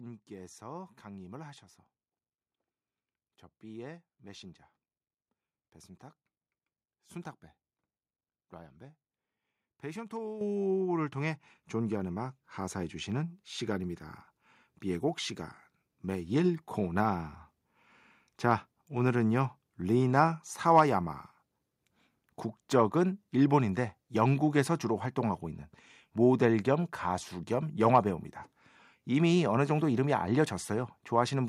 신께서 강림을 하셔서 저 B의 메신저 배순탁 순탁배 라이언배 패션토를 통해 존귀한 음악 하사해 주시는 시간입니다. 비의곡 시간 매일 코나 자 오늘은요 리나 사와야마 국적은 일본인데 영국에서 주로 활동하고 있는 모델 겸 가수 겸 영화배우입니다. 이미 어느 정도 이름이 알려졌어요. 좋아하시는